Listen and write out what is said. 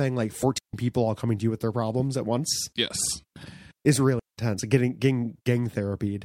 thing like 14 people all coming to you with their problems at once yes is really intense getting gang gang therapied